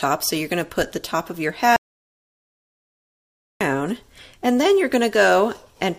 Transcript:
top, so you're going to put the top of your hat crown, and then you're going to go and